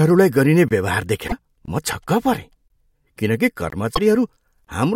गरिने व्यवहार देखेर म छक्क परेँ किनकि कर्मचारीहरू हाम्रो